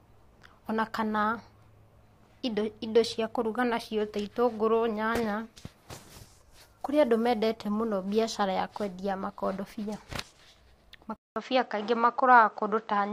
ona kana indo cia kũruga nacio taitũnguru, nyanya. Kũrĩ andũ mendete mũno mbiacara ya kwendia makondobia. Makondobia kaingĩ makũraga kũndũ ta